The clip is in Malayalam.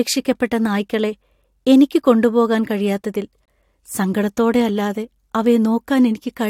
ഉപേക്ഷിക്കപ്പെട്ട നായ്ക്കളെ എനിക്ക് കൊണ്ടുപോകാൻ കഴിയാത്തതിൽ സങ്കടത്തോടെ അല്ലാതെ അവയെ നോക്കാൻ എനിക്ക്